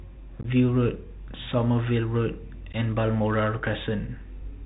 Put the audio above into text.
View Road Sommerville Road and Balmoral Crescent